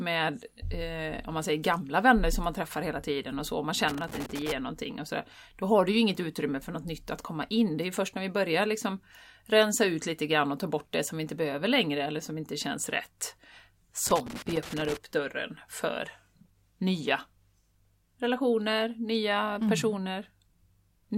med eh, om man säger gamla vänner som man träffar hela tiden och så, och man känner att det inte ger någonting och sådär. Då har du ju inget utrymme för något nytt att komma in. Det är ju först när vi börjar liksom rensa ut lite grann och ta bort det som vi inte behöver längre eller som inte känns rätt som vi öppnar upp dörren för nya relationer, nya mm. personer, mm.